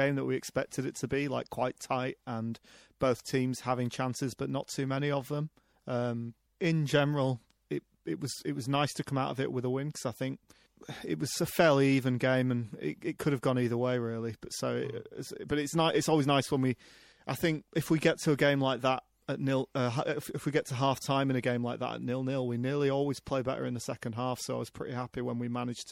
game that we expected it to be, like quite tight and both teams having chances but not too many of them. Um, in general, it it was it was nice to come out of it with a win because I think it was a fairly even game and it, it could have gone either way really. But so, it, hmm. it's, but it's nice. It's always nice when we. I think if we get to a game like that at nil, uh, if, if, we get to half time in a game like that at nil nil, we nearly always play better in the second half. So I was pretty happy when we managed